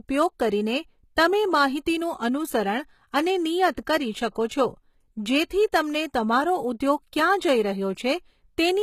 ઉપયોગ કરીને, તમે માહિતીનું અનુસરણ અને નિયત કરી શકો છો જેથી તમને તમારો ઉદ્યોગ ક્યાં જઈ રહ્યો છે તેની